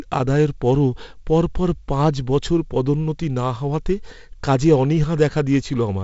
আদায়ের পরও পরপর পাঁচ বছর পদোন্নতি না হওয়াতে কাজে অনীহা দেখা দিয়েছিল আমার।